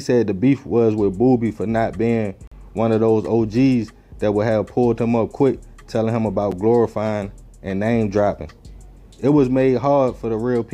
said the beef was with Boobie for not being one of those OGs that would have pulled him up quick, telling him about glorifying and name dropping. It was made hard for the real